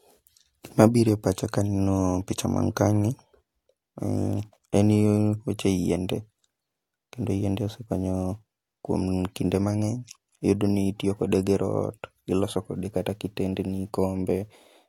Gima bire pacha kaneno picha man kae ni, en weche yiende. Kendo yiende osekonyo kuom kinde mang'eny. Iyudo ni itiyo kode gero ot, gi loso kode kata kitendni, kombe,